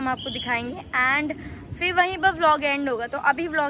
हम आपको दिखाएंगे एंड फिर वहीं पर व्लॉग एंड होगा तो अभी व्लॉग